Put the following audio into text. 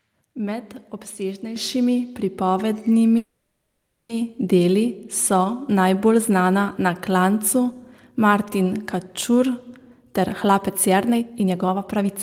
Med obsežnejšimi pripovednimi deli so najbolj znana Na klancu, Martin Kačur ter Hlapec Jernej in njegova pravica.